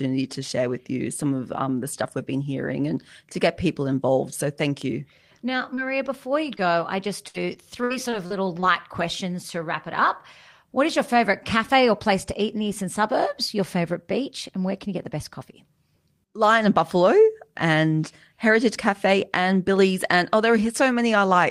to share with you some of um, the stuff we've been hearing and to get people involved. So, thank you. Now, Maria, before you go, I just do three sort of little light questions to wrap it up. What is your favorite cafe or place to eat in the eastern suburbs? Your favorite beach, and where can you get the best coffee? Lion and Buffalo and Heritage Cafe and Billy's and oh, there are so many I like,